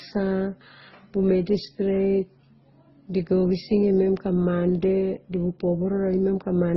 masa, ba medistret di ga orgisim em ka monday, di bub poruoro ravim ka monday